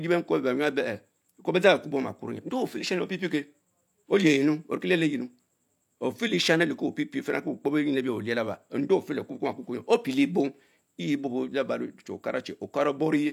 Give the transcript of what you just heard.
lie benkwen abe bayuam, because be drang akubo, ndjie ofelenyi ko pie pie kee? olien minu, orneki lich lee nyinup ofitesham kopiepien ko lie bemgin ebien alia laba nde afelakubo ko ma kukurr opielebo? Yie eholo laba chi okara oboro yeh.,